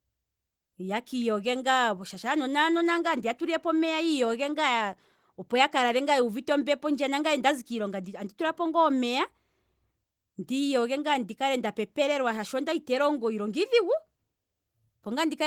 ya kiiyoge ngaa, shaashi aanona aanona ngaa, ya kiiyoge ngaa opo ngaa ya kalale yuuvite ombepo ndjiya, nangaye ndazi kiilonga andi tulapo ngaa omeya ndii yoge ngaa ndikale nda pepelelwa shaashi ondali te longo, iilonga iidhigu, opo nga ndi kale